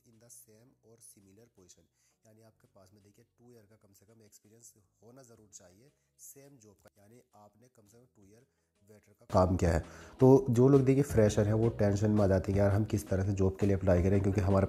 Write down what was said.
in the same और similar position यानी आपके पास में देखिए टू ईयर का कम से कम एक्सपीरियंस होना ज़रूर चाहिए सेम जॉब का यानी आपने कम से कम टू ईयर वेटर का काम किया है तो जो लोग देखिए फ्रेशर हैं वो टेंशन में आ जाते हैं यार हम किस तरह से जॉब के लिए अप्लाई करें क्योंकि हमारे